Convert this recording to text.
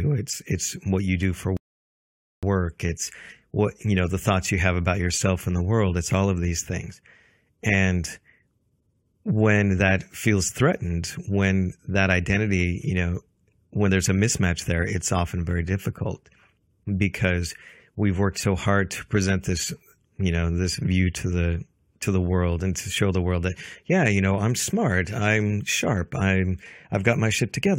It's it's what you do for work. It's what you know the thoughts you have about yourself and the world. It's all of these things, and when that feels threatened, when that identity, you know, when there's a mismatch there, it's often very difficult because we've worked so hard to present this, you know, this view to the to the world and to show the world that yeah you know i'm smart i'm sharp i'm i've got my shit together